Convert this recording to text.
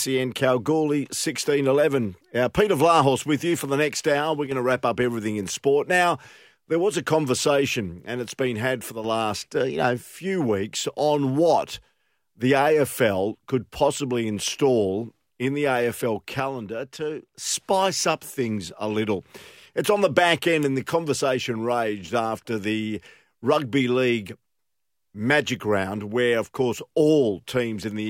SEN Kalgoorlie 1611. Our Peter Vlahos with you for the next hour. We're going to wrap up everything in sport. Now, there was a conversation, and it's been had for the last uh, you know few weeks on what the AFL could possibly install in the AFL calendar to spice up things a little. It's on the back end, and the conversation raged after the rugby league magic round, where, of course, all teams in the